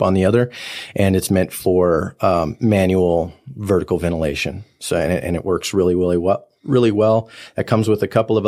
on the other, and it's meant for um, manual vertical ventilation. So and it, and it, works really really well. Really well. That comes with a couple of